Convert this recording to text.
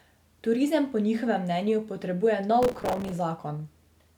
Turizem po njihovem mnenju potrebuje nov krovni zakon.